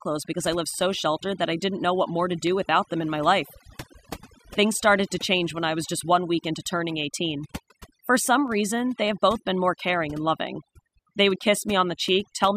closed because I live so sheltered that I didn't know what more to do without them in my life. Things started to change when I was just one week into turning 18. For some reason, they have both been more caring and loving. They would kiss me on the cheek, tell me